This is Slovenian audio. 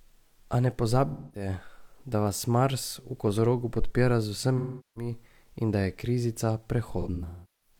A ne pozabljajte, da vas Mars v kozorogu podpira z vsemi in da je krizica prehodna!